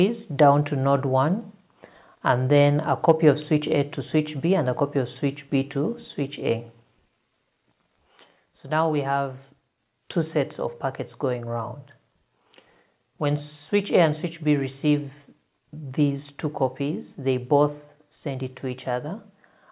down to node 1 and then a copy of switch A to switch B and a copy of switch B to switch A. So now we have two sets of packets going round. When switch A and switch B receive these two copies, they both send it to each other